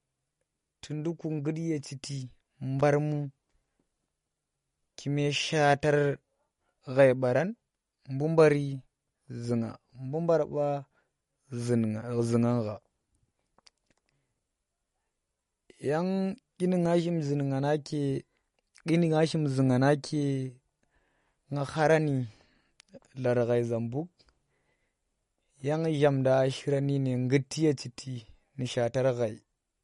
ku nduku nggut ye chiti barmu?kume shatar ghai baaran mbu baari zu ngga mbuu barba zu nggan gha yang ndyinu ngga zun ngga nake nga kharani bu ghai Zambuk yang zhamnda a shiran nudyine nggidi chiti nu shaatar ghai